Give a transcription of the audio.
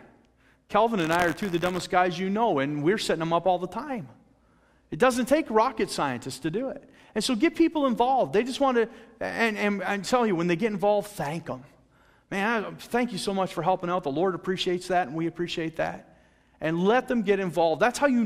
Calvin and I are two of the dumbest guys you know, and we're setting them up all the time. It doesn't take rocket scientists to do it. And so get people involved. They just want to, and, and, and tell you, when they get involved, thank them. Man, I, thank you so much for helping out. The Lord appreciates that, and we appreciate that. And let them get involved. That's how you